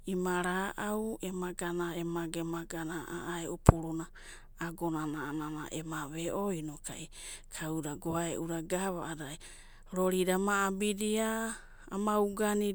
ima ra'au ema gana emaga emaga a'a e'u puruna agonana ema ga ema ve'o inokai, kauda goae'uda gava a'adina, rorida ama abidia ama uganidia,